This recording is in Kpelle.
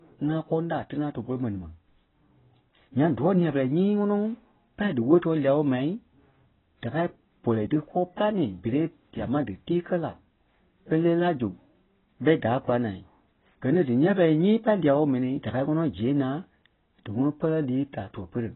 ŋakɔ̂ŋ la tína tuɛ-pere mɛni ma. Nyaŋ diwɔ̂ nîa-pɛlɛɛ nyii ŋɔnɔ pâi díwoli tɔɔ lia-woo mai da pâi bɔlɔ tí kɔɔ-pîlanii berei dia máŋ dí tii kɛ́ la e lɛɛ la zu ɓɛi da kula naa. Gɛ ni dí nîa-pɛlɛɛ nyii pâi lia-woo mɛnii da pâi ŋɔnɔ ziɣe naa dí ŋɔnɔ pɛlɛ líi da tuɛ-pere.